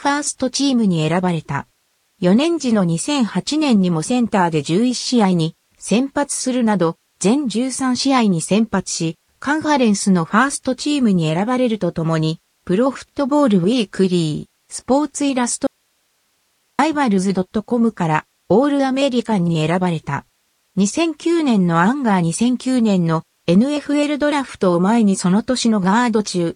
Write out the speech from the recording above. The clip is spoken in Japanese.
ファーストチームに選ばれた。4年時の2008年にもセンターで11試合に先発するなど、全13試合に先発し、カンファレンスのファーストチームに選ばれるとともに、プロフットボールウィークリー、スポーツイラストライバルズ .com からオールアメリカンに選ばれた。2009年のアンガー2009年の NFL ドラフトを前にその年のガード中、